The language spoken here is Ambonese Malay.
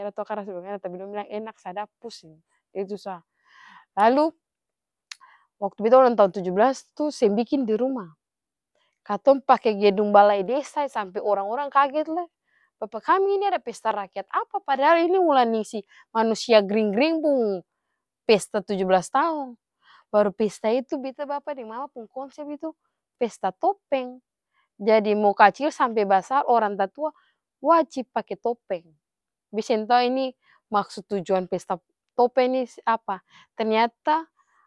tu akang rasa bagimana, tapi dong bilang enak. sadap, pusing itu sa. Lalu waktu beta ulang tahun tuju blas tuh seng biking diruma, katong pake gedung balai desa sampe orang orang kaget lai, bapa kami ini ada pesta rakyat apa padahal ini wulan ningsi manusia gring-gring pung pesta tuju blas taong, baru pesta itu beta bapa deng mama pung konsep itu pesta topeng, jadi mo kacil sampe basar orang tatua wajib pake topeng, beta seng tau ini maksud tujuan pesta topeng nih apa? Ternyata